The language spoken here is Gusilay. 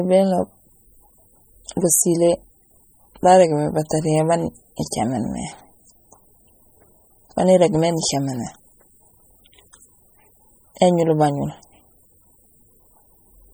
béloob barégmé batariya baan icaméén mé, baan irégmé nicaméné: éñulbañul